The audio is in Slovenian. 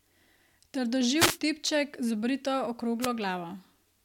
Trdoživ tipček z obrito okroglo glavo.